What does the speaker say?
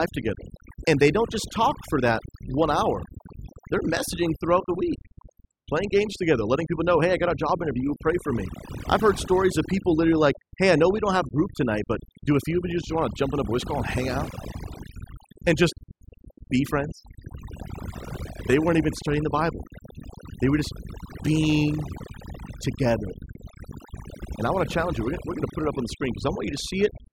life together. And they don't just talk for that one hour, they're messaging throughout the week, playing games together, letting people know, hey, I got a job interview, you pray for me. I've heard stories of people literally like, hey, I know we don't have group tonight, but do a few of you just want to jump in a voice call and hang out? And just be friends. They weren't even studying the Bible, they were just being together. And I want to challenge you. We're going to, we're to put it up on the screen because I want you to see it